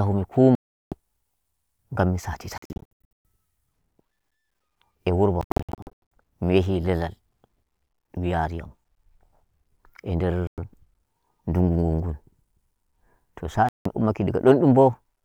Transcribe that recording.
njahumi Kumo, ngammi sati tati e wuri bappanyo am mi yahi lilal dum yari yam e nder dungu gun. To sa'an mi ummake diga don dum bo,